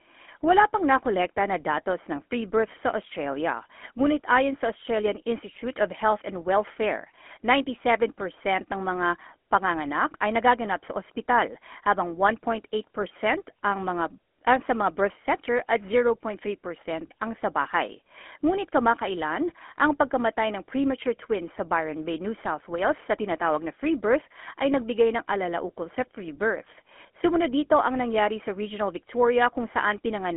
Wala pang nakolekta na datos ng free birth sa Australia. Ngunit ayon sa Australian Institute of Health and Welfare, 97% ng mga panganganak ay nagaganap sa ospital, habang 1.8% ang mga ang sa mga birth center at 0.3% ang sa bahay. Ngunit kamakailan, ang pagkamatay ng premature twins sa Byron Bay, New South Wales sa tinatawag na free birth ay nagbigay ng alala ukol sa free birth. Sumunod dito ang nangyari sa Regional Victoria kung saan pinanganak